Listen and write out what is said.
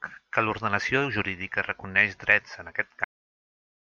que l'ordenació jurídica reconeix drets en aquest estableix